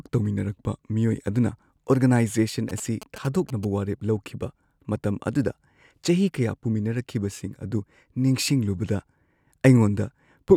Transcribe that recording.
ꯇꯧꯃꯤꯟꯅꯔꯛꯄ ꯃꯤꯑꯣꯏ ꯑꯗꯨꯅ ꯑꯣꯔꯒꯅꯥꯏꯖꯦꯁꯟ ꯑꯁꯤ ꯊꯥꯗꯣꯛꯅꯕ ꯋꯥꯔꯦꯞ ꯂꯧꯈꯤꯕ ꯃꯇꯝ ꯑꯗꯨꯗ ꯆꯍꯤ ꯀꯌꯥ ꯄꯨꯃꯤꯟꯅꯔꯛꯈꯤꯕꯁꯤꯡ ꯑꯗꯨ ꯅꯤꯡꯁꯤꯡꯂꯨꯕꯗ ꯑꯩꯉꯣꯟꯗ